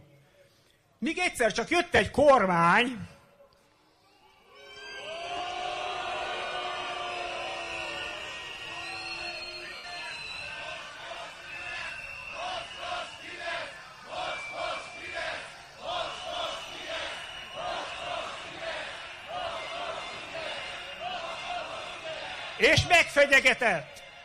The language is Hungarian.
míg egyszer csak jött egy kormány, És megfegyegetett.